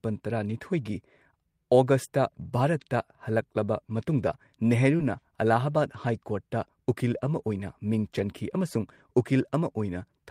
ꯇꯔꯥ ꯅꯤꯊꯣꯏꯒꯤ ꯑꯣꯒꯁꯠꯇ ꯚꯥꯔꯠꯇ ꯍꯜꯂꯛꯂꯕ ꯃꯇꯨꯡꯗ, ꯅꯦꯍꯔꯨꯅ ꯑꯜꯂꯥꯍꯕꯥꯗ ꯍꯥꯏ ꯀꯣꯔꯠꯇ ꯎꯀꯤꯜ ꯑꯃ ꯑꯣꯏꯅ ꯃꯤꯡ ꯆꯟꯈꯤ ꯑꯃꯁꯨꯡ ꯎꯀꯤꯜ ꯑꯃꯥ ꯑꯣꯏꯅ